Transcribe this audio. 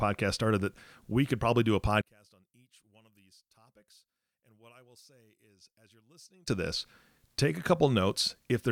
podcast started that we could probably do a podcast on each one of these topics. And what I will say is, as you're listening to this, take a couple notes. If